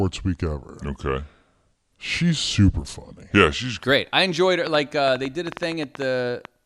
Week Ever. Okay. She's super funny. Yeah, she's great. I enjoyed her. Like uh, they did a thing at the, I think it was a comedy